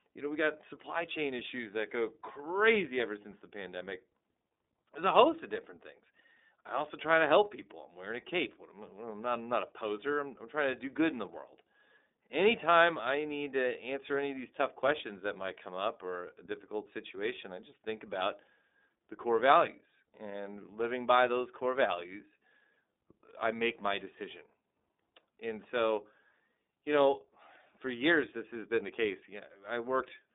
You know, we got supply chain issues that go crazy ever since the pandemic. There's a host of different things. I also try to help people. I'm wearing a cape. I'm not, I'm not a poser. I'm, I'm trying to do good in the world. Anytime I need to answer any of these tough questions that might come up or a difficult situation, I just think about the core values and living by those core values. I make my decision. And so, you know, for years this has been the case. Yeah, I worked